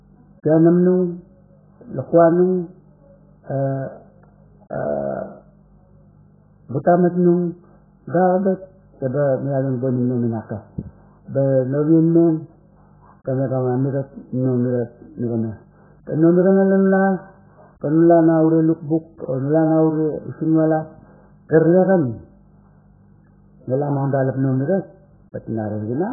Pianam nung lakuan nung butamat nung ga agagat la ba maiaving bonim nu me nakap, ba novenmeng ga megama migat nunuo migat migana. Pa nunuo migana la nula nou ure lukbuk onula na ure usingnualap garale gan nualam dalap nuo migat, bet ina teriginang.